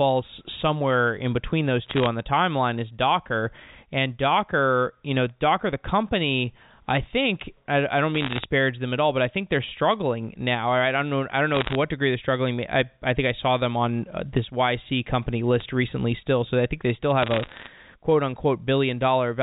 falls somewhere in between those two on the timeline is Docker. And Docker, you know, Docker, the company, I think I, I, don't mean to disparage them at all, but I think they're struggling now. I don't know. I don't know to what degree they're struggling. I I think I saw them on uh, this YC company list recently still, so I think they still have a quote unquote billion dollar